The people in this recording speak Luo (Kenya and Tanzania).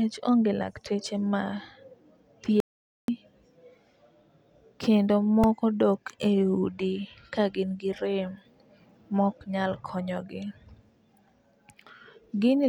onge lakteche ma thiedhgi kendo moko dok e udi kagin gi rem mok nyal konyogi. Gini